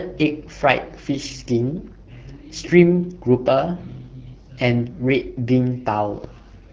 Egg Fried Fish Skin Stream Grouper and Red Bean Bao